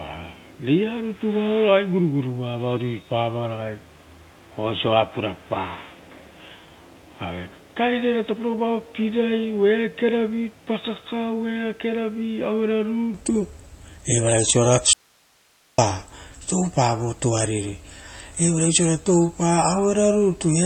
rearutu va guroguroia vao raga oa oisoa purapa aue kakaevure tapovao regeri oea kerovi aura rutu, evaraia osa toupa toupavo tuariri, evaraia osa toupa aueraia